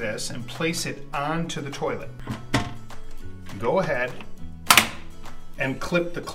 this and place it onto the toilet. Go ahead and clip the